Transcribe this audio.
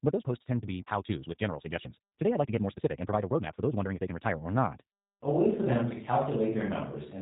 But those posts tend to be how to's with general suggestions. Today, I'd like to get more specific and provide a roadmap for those wondering if they can retire or not, a way for them to calculate their numbers and